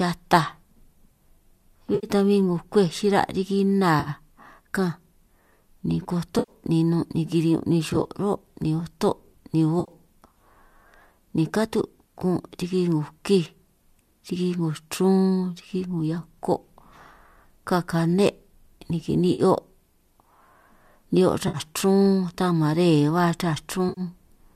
xataj, ta bin 'ngo kwej xira' riki nna kaanj, ni kota' ni nun' kiri'ñun ni xo' ruhuo' ni uto' ni huo' ni katu' kun' riki 'ngo kij, riki 'ngo chrun, riki 'ngo hiako', ka'anj kane', ni ni'hio ra chrun ni ta mare ba ra chrun,